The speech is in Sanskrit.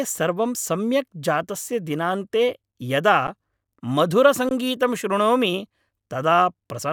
सर्वं सम्यक् जातस्य दिनान्ते यदा मधुरसङ्गीतं शृणोमि तदा